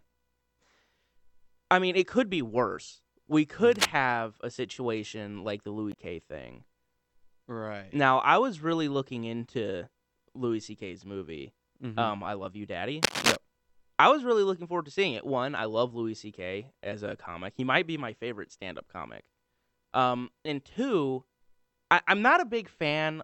I mean, it could be worse we could mm-hmm. have a situation like the Louis C.K. thing. Right. Now, I was really looking into Louis C.K.'s movie, mm-hmm. um, I Love You, Daddy. Yep. I was really looking forward to seeing it. One, I love Louis C.K. as a comic. He might be my favorite stand up comic. Um, and two, I, am not a big fan